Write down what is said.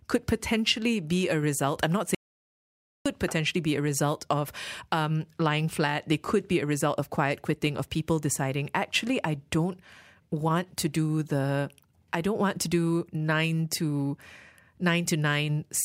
could potentially be a result. I'm not saying could potentially be a result of um, lying flat. They could be a result of quiet quitting, of people deciding, actually, I don't want to do the, I don't want to do nine to, nine to nine,